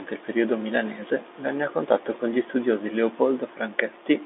il periodo Milanese, venne a contatto con gli studiosi Leopoldo Franchetti